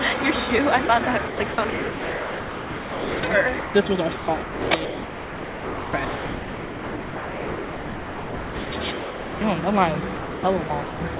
Your shoe, I thought that like somebody was there. I was like, yeah. This was our spot for the day. Tragic. Damn, that line's hella long.